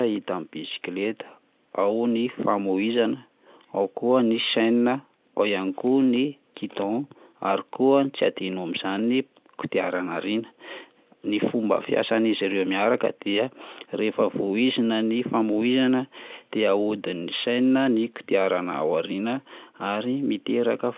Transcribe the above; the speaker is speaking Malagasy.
hita amin'ny bisikileta ao ny famohizana, ao koa ny chaine, ao ihany koa ny gidon, ary koa tsy adino amin'izany ny kodarana aorina, ny fomba fiasan'izy reo miaraka dia rehefa vohizina ny famohizana dia ahodin'ny cheine ny kodiarana ao aoriana ary miteraka